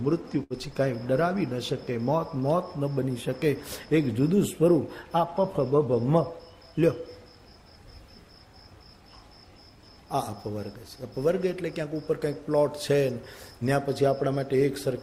મૃત્યુ પછી કાંઈ ડરાવી ન શકે મોત મોત ન બની શકે એક જુદું સ્વરૂપ આ પફ બભ મ લ્યો આ અપવર્ગ છે અપવર્ગ એટલે ક્યાંક ઉપર કંઈક પ્લોટ છે ત્યાં પછી આપણા માટે એક સરખી